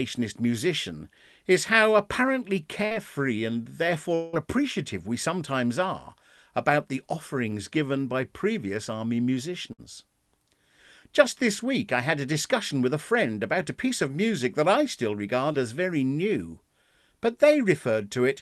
Salvationist musician is how apparently carefree and therefore unappreciative we sometimes are about the offerings given by previous army musicians. Just this week, I had a discussion with a friend about a piece of music that I still regard as very new, but they referred to it